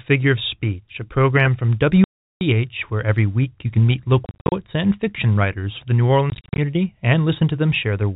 Figure of Speech, a program from WRBH where every week you can meet local poets and fiction writers for the New Orleans community and listen to them share their